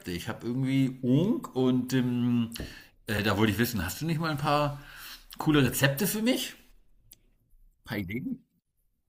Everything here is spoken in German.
Ich habe irgendwie Unk und ähm, äh, da wollte ich wissen, hast du nicht mal ein paar coole Rezepte für mich? Ein paar Ideen?